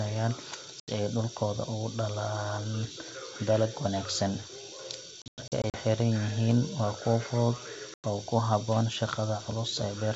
ay dhulkooda uga dhalaan dalag wanaagsan. Dharka ay xiran yihiin waa kuwo fudud oo ku habboon shaqada culus ee